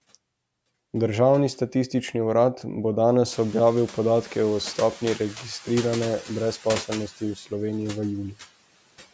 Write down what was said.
Državni statistični urad bo danes objavil podatke o stopnji registrirane brezposelnosti v Sloveniji v juliju.